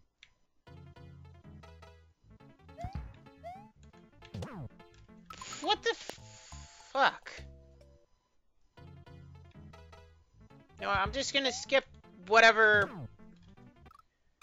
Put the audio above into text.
What the fuck? No, I'm just gonna skip whatever.